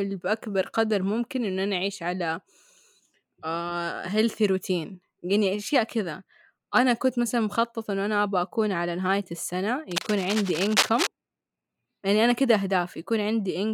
بأكبر قدر ممكن إنه أنا أعيش على هيلثي آه، روتين يعني أشياء كذا أنا كنت مثلا مخطط إنه أنا أبغى أكون على نهاية السنة يكون عندي إنكم يعني أنا كذا أهدافي يكون عندي